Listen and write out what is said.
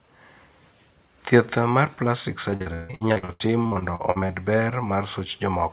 thieth mar plastic surgery inyalo tim mondo omed ber mar such jomoko